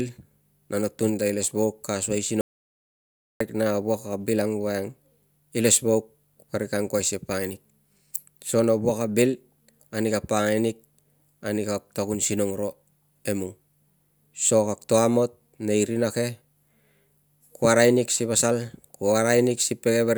na no tun ta ilesvauk ka asoisinong parik na wuak a bil ang voiang ilesvauk parik ka angkuai si pakangai nig, so no wuak a bil ani ka pakangai nig ani kag ta kun sinong ro emung. So kag to amot nei rina ke, kuo arai nig si pasal, kuo arai nig si pege ve